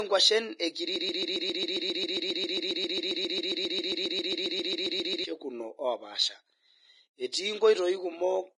nkuashen e Kiriishi irkekuno oopaasha. Etii nkoitoi kumok